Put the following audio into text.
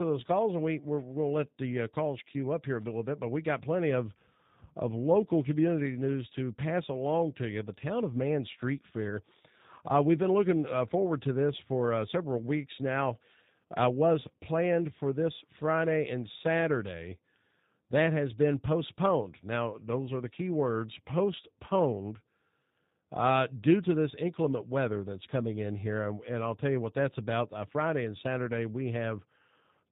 those calls, and we, we're, we're going to let the uh, calls queue up here a little bit, but we got plenty of, of local community news to pass along to you. The town of Man Street Fair. Uh, we've been looking uh, forward to this for several weeks now uh, was planned for this Friday and Saturday. That has been postponed. Now, those are the key words postponed uh, due to this inclement weather that's coming in here. And I'll tell you what that's about. Uh, Friday and Saturday, we have